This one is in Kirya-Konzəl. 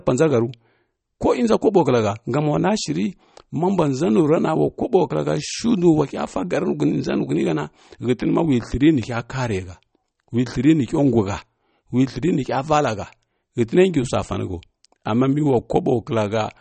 pulanʒa həru ko inja koɓo klahə sam ulana shiri ma mbua nʒanurana ulakoɓo klahə shunu mahəfa səri renʒanu huni həna ghətin ma we thəri nihə kare hə ule thəri nihə nguhə ule thəri nihə vala hə ghətinsi sua sanihəu amma mewa koɓo kla hə